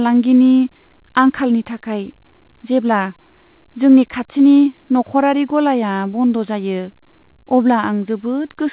फालांगिनि आंखालनि थाखाय जेब्ला जोंनि खाथिनि नखरारि गलाया बन्द जायो, अब्ला आं जोबोद गोसो